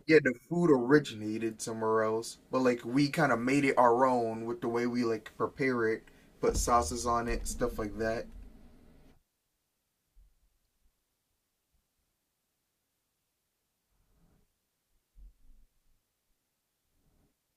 yeah, the food originated somewhere else, but like we kind of made it our own with the way we like prepare it, put sauces on it, stuff like that.